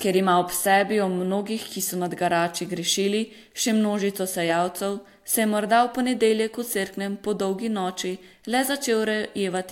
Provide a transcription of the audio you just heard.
Ker ima ob sebi, ob mnogih, ki so nad garači grešili, še množico sejalcev, se je morda v ponedeljek v Cerknem po dolgi noči le začel rojevati